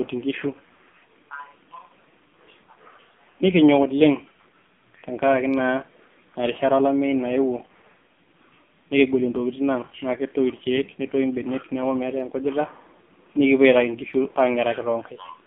inkishu nikinyok oleng' tengaraki naa Ina rishata olameyu nayewuo nikigolie Intokitin ang' naa ketoyu irkiek netoyu ebenek neaku meetae enkujita nikipuo aitaki inkishu aang'eraki too nkaik.